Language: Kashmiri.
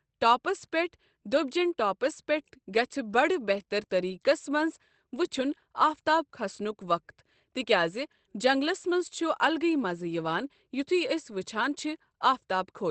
ٹاپس پٮ۪ٹھ دوبۍ جٮ۪ن ٹاپس پٮ۪ٹھ گژھ بڑٕ بہتر طٔریقَس منٛز وٕچھُن آفتاب کھسنُک وقت تِکیاز جنگلس منٛز چھُ الگے مزٕ یِوان یتھی أسۍ وٕچھان چھ آفتاب کھوٚت۔